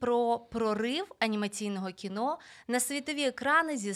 про прорив анімаційного кіно на світові екрани зі